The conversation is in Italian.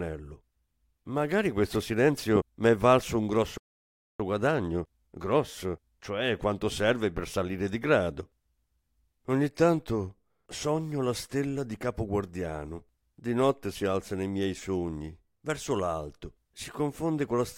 tranello. Magari questo silenzio mi è valso un grosso guadagno, grosso, cioè quanto serve per salire di grado. Ogni tanto sogno la stella di capo guardiano. Di notte si alza nei miei sogni, verso l'alto, si confonde con la